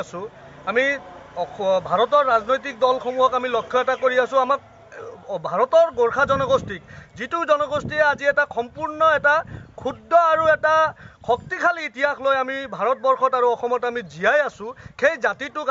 আছোঁ আমি ভাৰতৰ ৰাজনৈতিক দলসমূহক আমি লক্ষ্য এটা কৰি আছোঁ আমাক ভাৰতৰ গোৰ্খা জনগোষ্ঠীক যিটো জনগোষ্ঠীয়ে আজি এটা সম্পূৰ্ণ এটা ক্ষুদ্ৰ আৰু এটা শক্তিশালী ইতিহাস লৈ আমি ভাৰতবৰ্ষত আৰু অসমত আমি জীয়াই আছোঁ সেই জাতিটোক